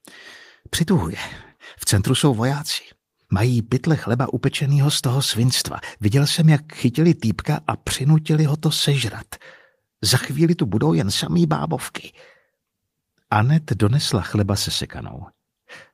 Přituhuje. V centru jsou vojáci. Mají pytle chleba upečenýho z toho svinstva. Viděl jsem, jak chytili týpka a přinutili ho to sežrat. Za chvíli tu budou jen samý bábovky. Anet donesla chleba se sekanou.